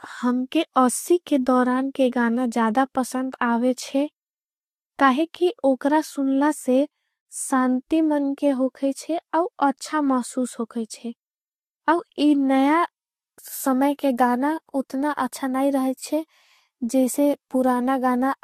हमके के दोरान के गाना ज़्यादा पसंद आवेच्छे। काहे कि उकरा सुनला से सांति मन के होखेच्छे। अव अच्छा मासूस होखेच्छे अव इन नया समय के। गाना उतना अच्छा नाई रहेच्छे जैसे पुराना गाना